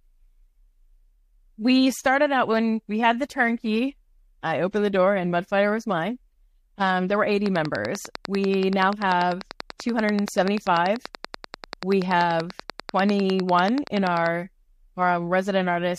We started out when we had the turnkey. I opened the door and Mudfire was mine. Um, there were 80 members. We now have 275. We have 21 in our, our resident artist